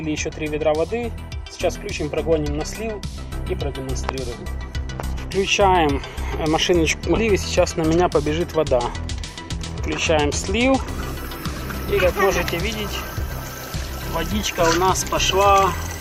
еще три ведра воды, сейчас включим, прогоним на слив и продемонстрируем. Включаем э, машиночку, слив, и сейчас на меня побежит вода. Включаем слив. И как можете видеть, водичка у нас пошла